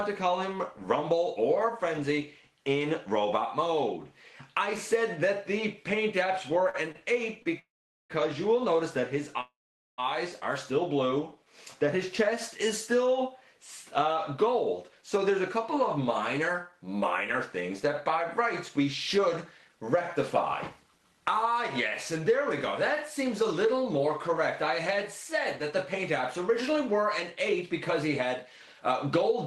to call him Rumble or Frenzy, in robot mode. I said that the paint apps were an 8 because you will notice that his eyes are still blue, that his chest is still uh, gold. So there's a couple of minor, minor things that by rights we should rectify. Ah yes, and there we go. That seems a little more correct. I had said that the paint apps originally were an 8 because he had uh, gold